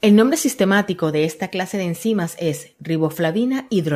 El nombre sistemático de esta clase de enzimas es "riboflavina